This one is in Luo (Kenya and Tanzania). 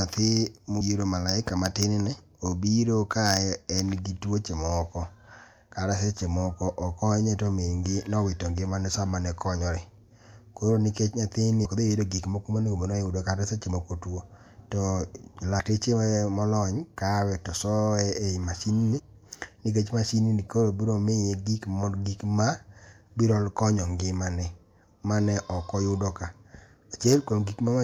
nyathi mobiro malaika matin ni obiro ka en gi tuoche moko kata seche moko okonye to mingi nowito ngimane same ne okonyore. Koro nikech nyathini ok dhi yudo gik moko monego bed ni oyudo kata seche moko otuo, to lakteche molony kawe tosoye e yi mashin ni. Nikech mashin ni koro biro miye gik ma biro konyo ngimane mane ok oyudo ka. Achiel kuom gik ma